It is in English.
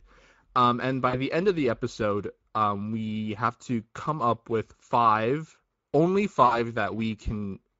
Um, and by the end of the episode, um, we have to come up with five, only five that we can